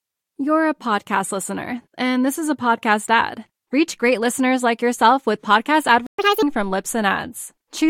You're a podcast listener, and this is a podcast ad. Reach great listeners like yourself with podcast advertising from Libsyn Ads. Choose